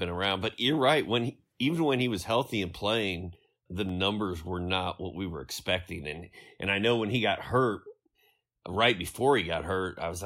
been around. But you're right. When he, even when he was healthy and playing, the numbers were not what we were expecting. And and I know when he got hurt, right before he got hurt, I was